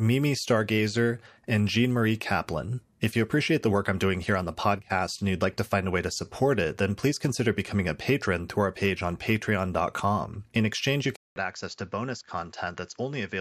Mimi Stargazer, and Jean Marie Kaplan. If you appreciate the work I'm doing here on the podcast and you'd like to find a way to support it, then please consider becoming a patron through our page on patreon.com. In exchange, you can get access to bonus content that's only